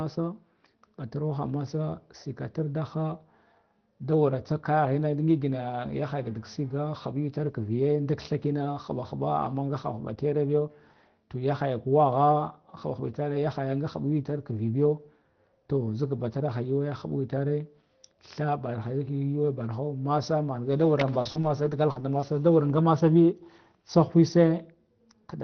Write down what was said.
massa aduha masa sikatar daha ndawar tsaka khene ngigana yakhaya dag sigga habbu yutar thaggane ngig inna happah happah, ah huppa tera biyu toh yakhaya tuh wakha bubbu hubbu tarre hagan nga bubbu yutar kubibiyu to nzidd batarha yuwe tarre thabarha wuwe yuwe barhu massa manga ngade warraha mbasu dagatda mass nga masso be tsuh wesai